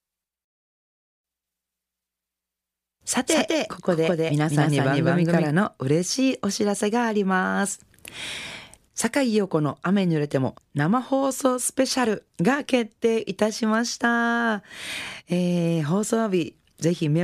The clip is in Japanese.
さて、ここで皆さんに番組からの嬉しいお知らせがあります。坂井陽子の雨に濡れても生放送スペシャルが決定いたしました。えー、放送日、ぜひメ